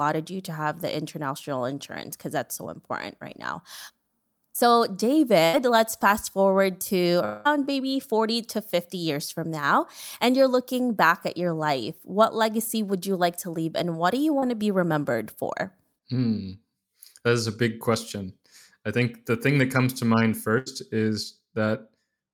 allotted you to have the international insurance because that's so important right now. So, David, let's fast forward to around maybe 40 to 50 years from now, and you're looking back at your life. What legacy would you like to leave, and what do you want to be remembered for? Hmm. That is a big question. I think the thing that comes to mind first is that